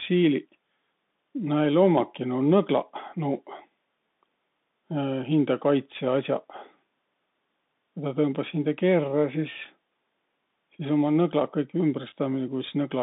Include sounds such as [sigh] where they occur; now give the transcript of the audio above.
siiliq, näil ummaki nuuq nõglaq nuuq [hesitation] hindä kaitsõ as'aq. Ku tä tõmbas hindä kerrä, sis, sis ummaq nõglaq kõik ümbre, sis tä um nigu üts